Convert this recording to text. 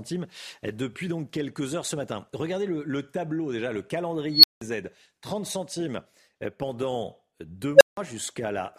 centimes euh, depuis donc quelques heures ce matin. Regardez le tableau déjà, le calendrier des aides. 30 centimes pendant deux mois jusqu'à la